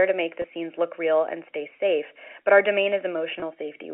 to make the scenes look real and stay safe, but our domain is emotional safety